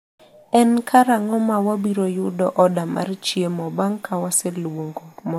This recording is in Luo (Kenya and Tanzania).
en karang’o ma wabiro yudo order mar chiemo bang’ ka waseluongo